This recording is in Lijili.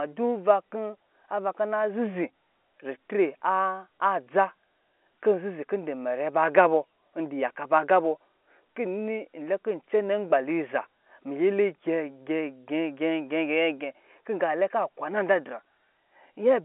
dunva kɔ avakɔ ana zizi ritre adza kɔ nyaka ba aga kɔ nnini nlɛ kɔ njɛnɛ nmalaza mi gɛɛ gɛgɛgɛ kɔ nga nɛ la ka kwana dadra nyɛ